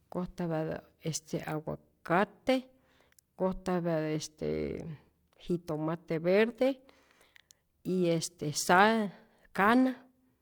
nkojtapyatä este aguacate, nkojtapyatä este jitomate verde, y este sal kana